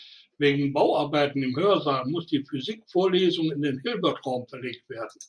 Wegen Bauarbeiten im Hörsaal muss die Physikvorlesung in den Hilbertraum verlegt werden.